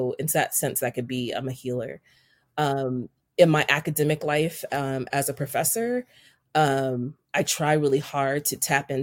in that sense that could be i'm a healer um in my academic life um as a professor um i try really hard to tap